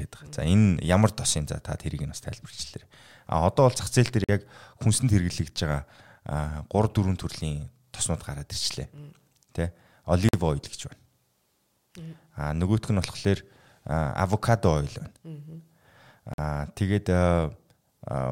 хэлээд байгаа. За энэ ямар тос юм за та тэрийг нь бас тайлбарчлаарай. А одоо бол зах зээл дээр яг хүнсэнд хэрэглэгдэж байгаа 3 4 төрлийн тоснууд гараад ирчлээ. Тэ? Олив ойл гэж байна. А нөгөөх нь болохоор авокадо ойл байна. А тэгээд за